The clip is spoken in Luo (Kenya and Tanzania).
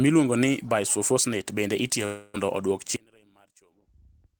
miluongo ni bisphosphonates bende itiyo mondo oduok piny rem mar chogo